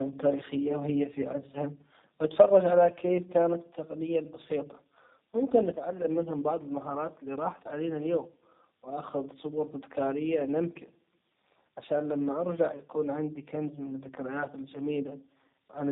التاريخية وهي في اعزها واتفرج على كيف كانت التقنية البسيطة ممكن نتعلم منهم بعض المهارات اللي راحت علينا اليوم وأخذ صور تذكارية نمكن عشان لما أرجع يكون عندي كنز من الذكريات الجميلة عن